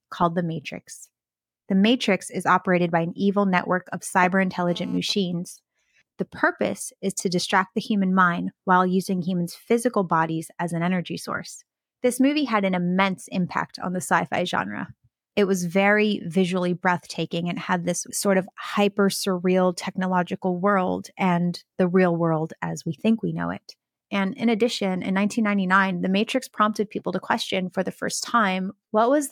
called the Matrix. The Matrix is operated by an evil network of cyber intelligent machines. The purpose is to distract the human mind while using humans' physical bodies as an energy source. This movie had an immense impact on the sci fi genre. It was very visually breathtaking and had this sort of hyper surreal technological world and the real world as we think we know it. And in addition, in 1999, The Matrix prompted people to question for the first time what was